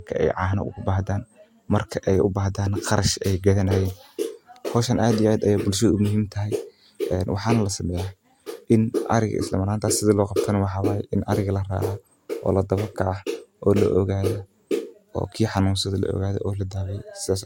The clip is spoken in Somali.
weyn ah ariga waa in la raaca saas